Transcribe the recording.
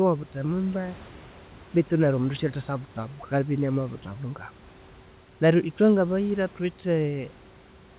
yiwabutha Mumbere bethu neryo omundu syalhithasyabutha Bwa- akabya yinamabutha bungahu, neryo yithwe ngabayira thuwithe